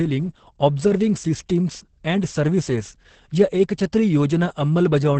modelling observing systems and services या एकछत्री योजना अंमलबजावणीसाठी,